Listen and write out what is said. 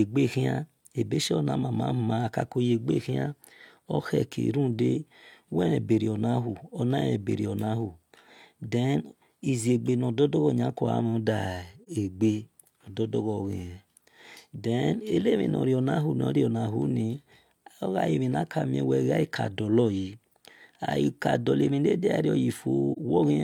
ghe khian okheke ona lebe rio na iziegbe no dogho dogho yan ko gha rie le gbe then enemhi nor riona hu nor rio-nahuni odo-dor dolo yi al ka dolo mhin nor diario yi bhor wor ghi